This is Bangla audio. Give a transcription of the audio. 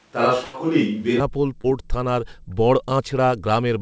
তারা সকলেই বেনাপোল পোর্ট থানার বড়আঁচড়া গ্রামের